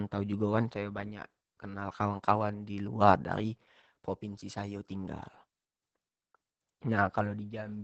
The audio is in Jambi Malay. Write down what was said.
merantau jugo kan sayo banyak kenal kawan-kawan di luar dari provinsi sayo tinggal, nah kalo di jambi